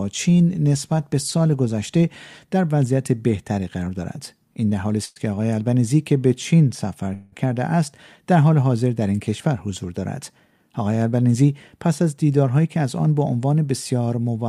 با چین نسبت به سال گذشته در وضعیت بهتری قرار دارد این در حالی است که آقای البنیزی که به چین سفر کرده است در حال حاضر در این کشور حضور دارد آقای بنزی پس از دیدارهایی که از آن با عنوان بسیار